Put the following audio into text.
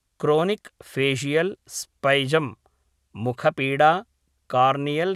chronic facial spasm, मुखपीडा,